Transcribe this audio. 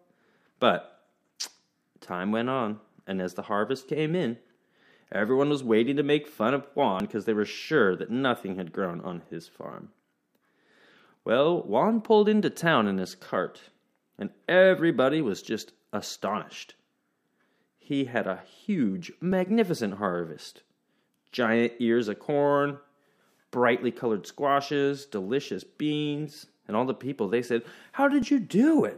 But time went on, and as the harvest came in, everyone was waiting to make fun of Juan because they were sure that nothing had grown on his farm. Well, Juan pulled into town in his cart, and everybody was just astonished. He had a huge, magnificent harvest giant ears of corn, brightly colored squashes, delicious beans, and all the people they said, How did you do it?